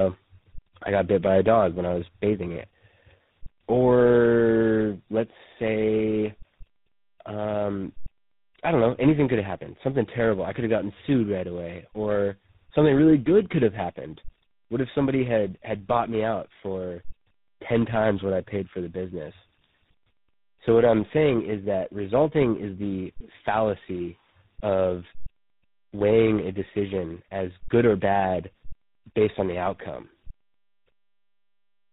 I got bit by a dog when I was bathing it. Or let's say, um, I don't know, anything could have happened. Something terrible. I could have gotten sued right away, or something really good could have happened. What if somebody had had bought me out for 10 times what I paid for the business. So, what I'm saying is that resulting is the fallacy of weighing a decision as good or bad based on the outcome.